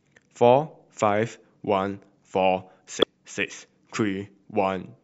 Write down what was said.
four five one four six six three one